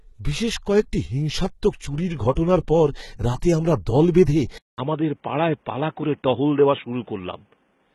বিশেষ কয়েকটি হিংসাত্মক চুরির ঘটনার পর রাতে আমরা দল বেঁধে আমাদের পাড়ায় পালা করে টহল দেওয়া শুরু করলাম।